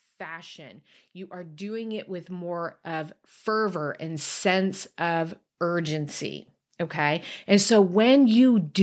fashion. You are doing it with more of fervor and sense of urgency. Okay. And so when you